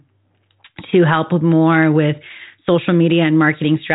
to help more with social media and marketing